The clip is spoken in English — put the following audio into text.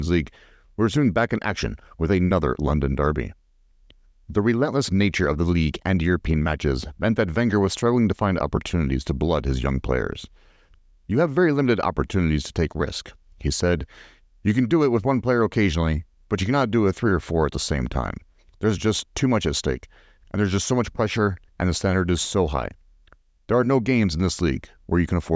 League, we're soon back in action with another London derby. The relentless nature of the league and European matches meant that Wenger was struggling to find opportunities to blood his young players. You have very limited opportunities to take risk, he said. You can do it with one player occasionally, but you cannot do it three or four at the same time. There's just too much at stake, and there's just so much pressure, and the standard is so high. There are no games in this league where you can afford